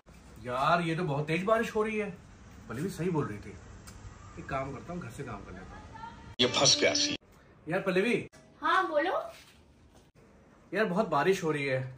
यार ये तो बहुत तेज बारिश हो रही है पल्लवी सही बोल रही थी एक काम करता हूँ घर से काम कर लेता हूँ ये फंस गया यार पल्लवी हाँ बोलो यार बहुत बारिश हो रही है